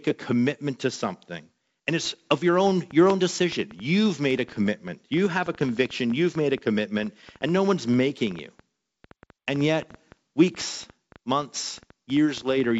a commitment to something? And it's of your own your own decision. You've made a commitment. You have a conviction. You've made a commitment, and no one's making you. And yet weeks, months, years later,